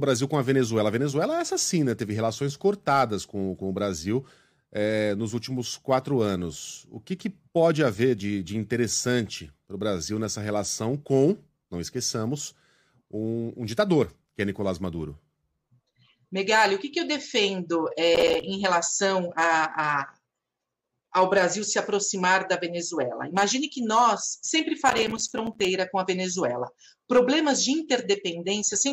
Brasil com a Venezuela? A Venezuela, é essa sim, né? Teve relações cortadas com, com o Brasil é, nos últimos quatro anos. O que, que pode haver de, de interessante para o Brasil nessa relação com, não esqueçamos, um, um ditador, que é Nicolás Maduro? Megali, o que, que eu defendo é, em relação a, a, ao Brasil se aproximar da Venezuela? Imagine que nós sempre faremos fronteira com a Venezuela. Problemas de interdependência sempre